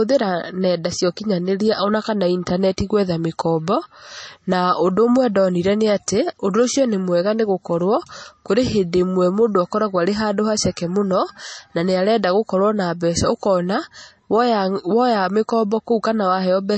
nenda cia ũkinyanĩria ona kana intaneti gwetha mĩkombo. Na ũndũ ũmwe ndonire nĩ atĩ, ũndũ ũcio nĩ mwega nĩgũkorwo kũrĩ hĩndĩ ĩmwe mũndũ akoragwo arĩ handũ haceke mũno na nĩ arenda gũkorwo na mbeca ũkona, woya mĩkombo kũu kana waheyo mbeca